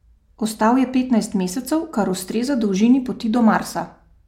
Ostal je petnajst mesecev, kar ustreza dolžini poti do Marsa.